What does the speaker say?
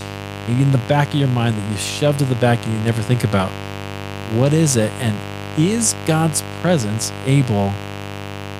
maybe in the back of your mind that you shove to the back and you never think about. What is it? And is God's presence able